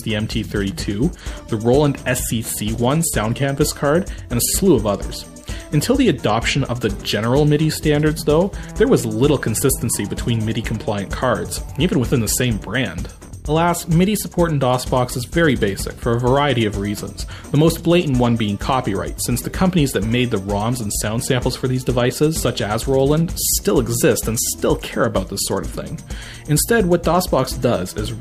the MT32, the Roland SCC-1 sound canvas card, and a slew of others. Until the adoption of the general MIDI standards, though, there was little consistency between MIDI compliant cards, even within the same brand. Alas, MIDI support in DOSBox is very basic for a variety of reasons, the most blatant one being copyright, since the companies that made the ROMs and sound samples for these devices, such as Roland, still exist and still care about this sort of thing. Instead, what DOSBox does is